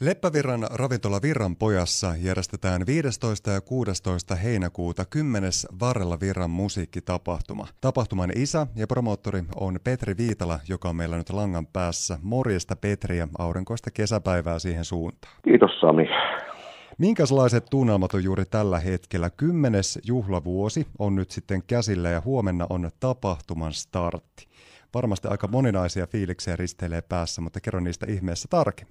Leppävirran ravintola Virran pojassa järjestetään 15. ja 16. heinäkuuta 10. Varrella Virran musiikkitapahtuma. Tapahtuman isä ja promoottori on Petri Viitala, joka on meillä nyt langan päässä. Morjesta Petri ja aurinkoista kesäpäivää siihen suuntaan. Kiitos Sami. Minkälaiset tunnelmat on juuri tällä hetkellä? Kymmenes juhlavuosi on nyt sitten käsillä ja huomenna on tapahtuman startti varmasti aika moninaisia fiiliksiä risteilee päässä, mutta kerro niistä ihmeessä tarkemmin.